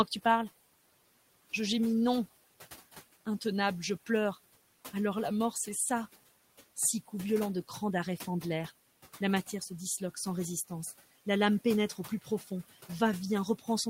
que tu parles Je gémis non. Intenable, je pleure. Alors la mort, c'est ça Six coups violents de cran d'arrêt fendent l'air. La matière se disloque sans résistance. La lame pénètre au plus profond, va, vient, reprend son